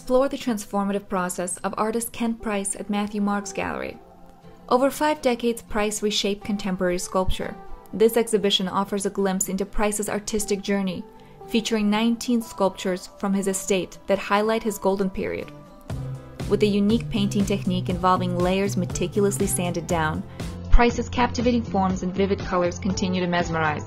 explore the transformative process of artist Ken Price at Matthew Marks Gallery. Over five decades, Price reshaped contemporary sculpture. This exhibition offers a glimpse into Price's artistic journey, featuring 19 sculptures from his estate that highlight his golden period. With a unique painting technique involving layers meticulously sanded down, Price's captivating forms and vivid colors continue to mesmerize.